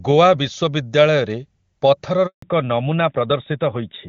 ଗୋଆ ବିଶ୍ୱବିଦ୍ୟାଳୟରେ ପଥରର ଏକ ନମୁନା ପ୍ରଦର୍ଶିତ ହୋଇଛି